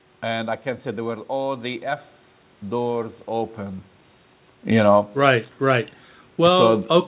And I can say there were all the F doors open, you know. Right, right. Well, so,